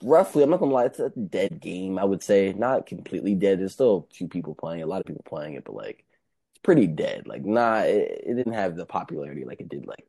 roughly, I'm not gonna lie, it's a dead game, I would say. Not completely dead. There's still a few people playing, it, a lot people playing it, but like it's pretty dead. Like, nah, it, it didn't have the popularity like it did like